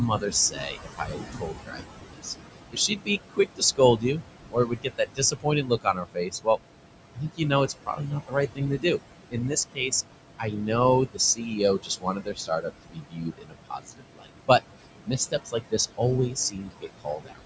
say if I told her I did this? If she'd be quick to scold you or would get that disappointed look on her face, well, I think you know it's probably not the right thing to do. In this case, I know the CEO just wanted their startup to be viewed in a positive light, but missteps like this always seem to get called out